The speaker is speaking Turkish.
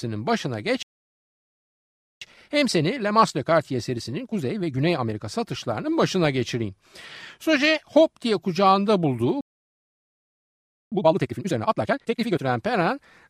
başına geç hem seni Le Mas de Cartier serisinin Kuzey ve Güney Amerika satışlarının başına geçireyim. Soje hop diye kucağında bulduğu bu ballı teklifin üzerine atlarken teklifi götüren Peran